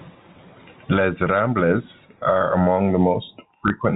"Les Rambles" are among the most frequently